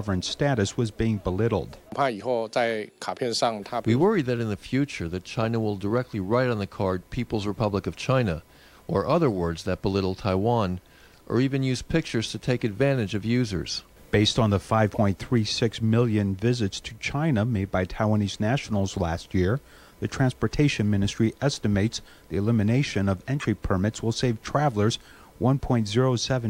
sovereign status was being belittled. We worry that in the future that China will directly write on the card People's Republic of China or other words that belittle Taiwan or even use pictures to take advantage of users based on the 5.36 million visits to China made by Taiwanese nationals last year. The Transportation Ministry estimates the elimination of entry permits will save travelers 1.07